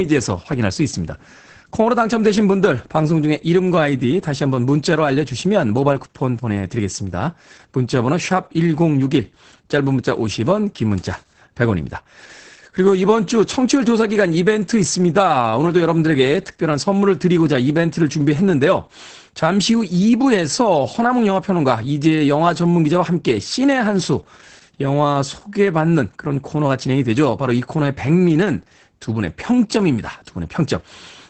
확인할 수 있습니다. 콩으로 당첨되신 분들 방송 중에 이름과 아이디 다시 한번 문자로 알려주시면 모바일 쿠폰 보내드리겠습니다. 문자 번호 샵1061 짧은 문자 50원 긴 문자 100원입니다. 그리고 이번 주 청취율 조사 기간 이벤트 있습니다. 오늘도 여러분들에게 특별한 선물을 드리고자 이벤트를 준비했는데요. 잠시 후 2부에서 허남웅 영화평론가 이제 영화 전문 기자와 함께 신의 한수 영화 소개받는 그런 코너가 진행이 되죠. 바로 이 코너의 백미는 두 분의 평점입니다. 두 분의 평점.